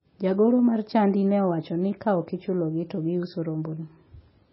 Jagoro mar chadi ne owacho ni ka ok ochulogi to giuso rombono.